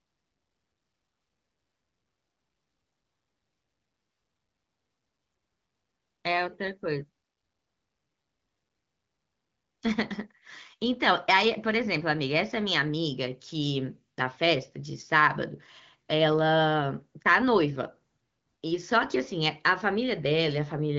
é outra coisa. Então, aí, por exemplo, amiga, essa minha amiga que na festa de sábado, ela tá noiva. E só que assim, é- a família dela, e a família